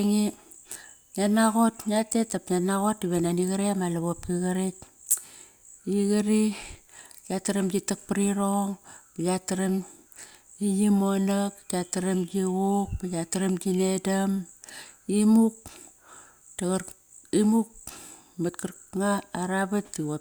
ngiat naqot, ngiat tet dap ngiat naqot ive nani qarekt ama lavopki qarekt i qari yataram gi tak parirong yataram gi monak, yataram gi quk, ba yataram gi nedam imuk mat karkanga ara vat